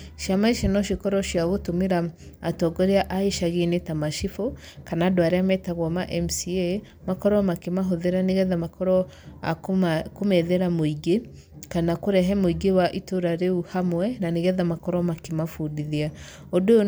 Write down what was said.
ciama ici no cikorwo cia gũtũmĩra atongoria a icagi-inĩ ta macibũ, kana andũ arĩa metagwo maMCA, makorwo makĩmahũthĩra nĩgetha makorwo a kũmethera mũingĩ, kana kũrehe mũingĩ wa itũũra rĩu hamwe, na nĩgetha makorwo makĩbundithia. Ũndũ ũyũ